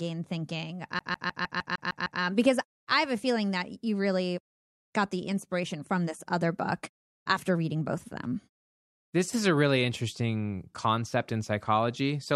gain thinking. Um, because I have a feeling that you really got the inspiration from this other book after reading both of them. This is a really interesting concept in psychology. So,